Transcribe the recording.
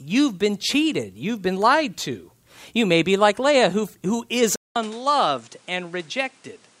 You've been cheated. You've been lied to. You may be like Leah, who, who is unloved and rejected.